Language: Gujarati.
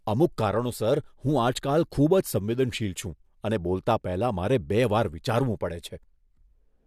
અમુક કારણોસર, હું આજકાલ ખૂબ જ સંવેદનશીલ છું અને બોલતાં પહેલાં મારે બે વાર વિચારવું પડે છે.